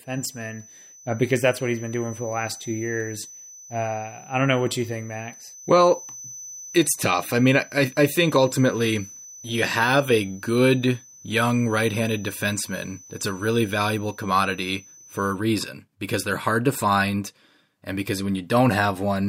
defenseman uh, because that's what he's been doing for the last two years? Uh, I don't know what you think, Max. Well, it's tough. I mean, I, I think ultimately you have a good young right-handed defenseman that's a really valuable commodity for a reason because they're hard to find and because when you don't have one